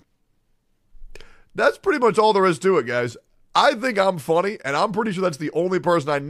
That's pretty much all there is to it, guys. I think I'm funny, and I'm pretty sure that's the only person I